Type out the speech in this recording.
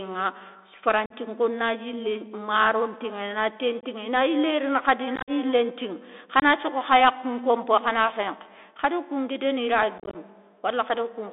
kéŋa, faranthinko na yilé maro ntinkana, ina té ntiŋa ina yilé rini khadi i na yilé ntiŋa khana sokhou kha yakhou nkonpo khana khenkhé, khado koun guidé ni raya guémé, wala khado koun